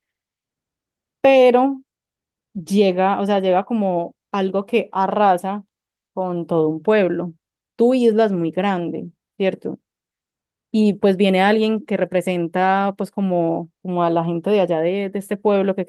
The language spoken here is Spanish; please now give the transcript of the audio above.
Pero llega, o sea, llega como algo que arrasa con todo un pueblo. Tu isla es muy grande, ¿cierto? Y pues viene alguien que representa pues como, como a la gente de allá de, de este pueblo que